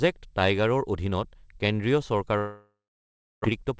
project টাইগাৰৰ অধীনত কেন্দ্ৰীয় চৰকাৰৰ অতিৰিক্ত